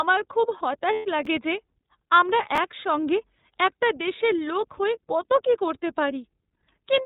আমার খুব হতাশ লাগে যে আমরা একসঙ্গে একটা দেশের লোক হয়ে কত কী করতে পারি কিন্তু